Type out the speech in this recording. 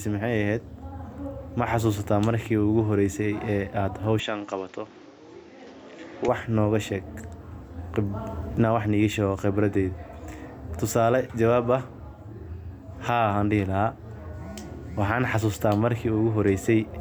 wax nooga sheeg khibradaada haa waxaan xasuusta marki iigu horeyse